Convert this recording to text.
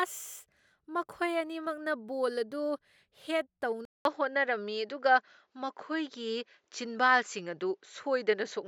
ꯑꯁ! ꯃꯈꯣꯏ ꯑꯅꯤꯃꯛꯅ ꯕꯣꯜ ꯑꯗꯨ ꯍꯦꯗ ꯇꯧꯅꯕ ꯍꯣꯠꯅꯔꯝꯃꯤ ꯑꯗꯨꯒ ꯃꯈꯣꯏꯒꯤ ꯆꯤꯟꯕꯥꯜꯁꯤꯡ ꯑꯗꯨ ꯁꯣꯏꯗꯅ